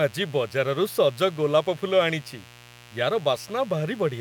ଆଜି ବଜାରରୁ ସଜ ଗୋଲାପ ଫୁଲ ଆଣିଚି । ୟା'ର ବାସ୍ନା ଭାରି ବଢ଼ିଆ